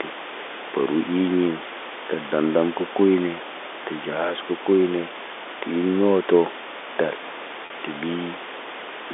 Paru iiŋin, tad dam dam kə kuyine, ti ɟahaz kə kuy ne, ti iɲ mooto, dal, tibii,